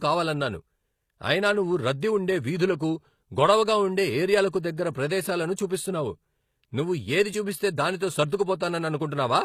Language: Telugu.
కావాలన్నాను, అయినా నువ్వు రద్దీ ఉండే వీధులకు, గొడవగా ఉండే ఏరియాలకు దగ్గర ప్రదేశాలను చూపిస్తున్నావు. నువ్వు ఏది చూపిస్తే దానితో సర్డుకుపోతానని అనుకుంటున్నావా?